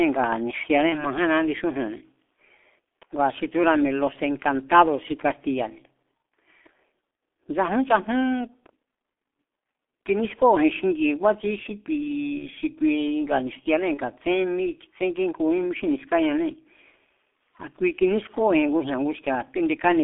ngua ni̱xtiané majínna índi xúju̱nne̱. Ngua̱ xi tsúra̱ mi̱e̱ lo̱s e̱nka̱ntádo̱s xi kastiya̱ne̱, nchajún nchajún tinískóo̱ji̱n xingi̱ji̱n kúatsiee xí kui, xi kui ni̱xtiaanée̱ tsén kíngujín mí xí ni̱skáñanée̱, a̱ kui kinískóo̱ji̱n ngujña̱ nguski̱a̱ indi kánika